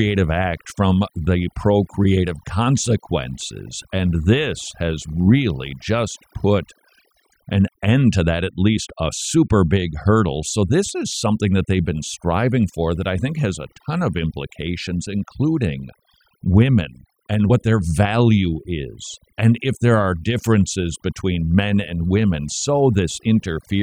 act from the procreative consequences. And this has really just put an end to that, at least a super big hurdle. So, this is something that they've been striving for that I think has a ton of implications, including women and what their value is, and if there are differences between men and women, so this interferes